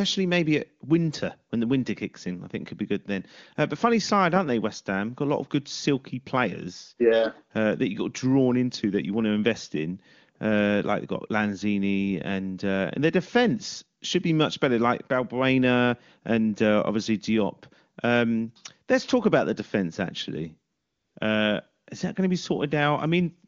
especially maybe at winter when the winter kicks in. I think could be good then. Uh, but funny side, aren't they? West Ham got a lot of good silky players. Yeah, uh, that you got drawn into that you want to invest in. Uh, like they got Lanzini and uh, and their defence should be much better. Like Balbuena and uh, obviously Diop. Um, let's talk about the defence actually. Uh, is that going to be sorted out? I mean,